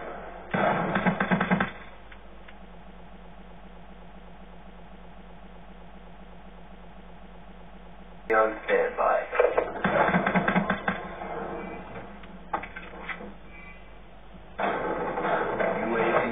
on standby. UAV